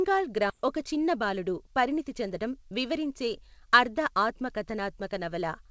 బెంగాల్ ఒక చిన్న బాలుడు పరిణితి చెందటం వివరించే అర్ధ ఆత్మకథనాత్మక నవల.